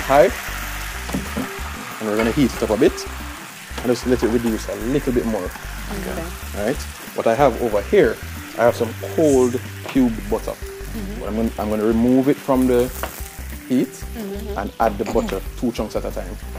high. And we're going to heat it up a bit. And just let it reduce a little bit more. Okay. All right. What I have over here, I have some cold cubed butter. Mm -hmm. I'm, going to, I'm going to remove it from the heat mm -hmm. and add the butter two chunks at a time,